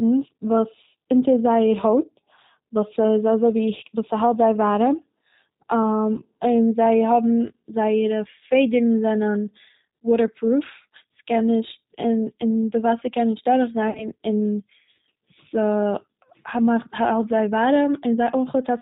פעטנס וואס אונטער זייער הויט, וואס איז אזוי ווי... וואס ס'האלט זיי ווארעם און זיי האבן זייערע פעדערן זענען וואטערפרוף ס'קען נישט, און און די וואסער קען נישט דורכגיין, און ס'מאכט, ס'האלט זיי ווארעם און זיי אויכעט